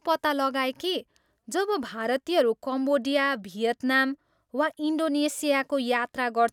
पत्ता लगाए कि जब भारतीयहरू कम्बोडिया, भियतनाम वा इन्डोनेसियाको यात्रा